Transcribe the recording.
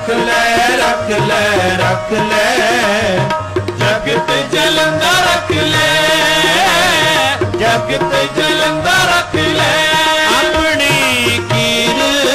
ਲੈ ਰੱਖ ਲੈ ਰੱਖ ਲੈ ਜਗਤ ਜਲੰਦਾ ਰੱਖ ਲੈ ਜਗਤ ਜਲੰਦਾ